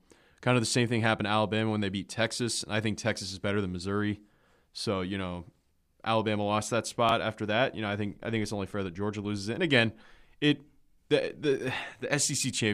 kind of the same thing happened to Alabama when they beat Texas. And I think Texas is better than Missouri. So, you know, Alabama lost that spot after that. You know, I think I think it's only fair that Georgia loses it. And again, it the the, the SEC